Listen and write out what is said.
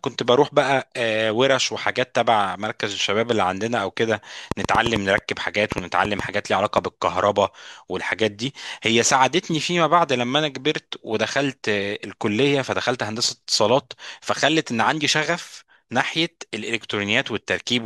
كنت بروح بقى آه، ورش وحاجات تبع مركز الشباب اللي عندنا او كده نتعلم نركب حاجات ونتعلم حاجات ليها علاقه بالكهرباء والحاجات دي هي ساعدتني فيما بعد لما انا كبرت ودخلت آه، الكليه فدخلت هندسه اتصالات فخلت ان عندي شغف ناحية الإلكترونيات والتركيب